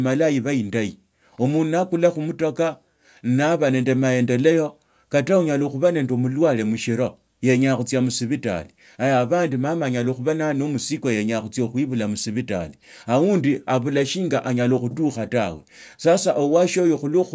emala eba endahi. khandi mama anyala khuba ne msiko yenyaa khutsia khuibula musibitali aundi obula shinga anyala khutukha tawe. Sasa owashio khulwo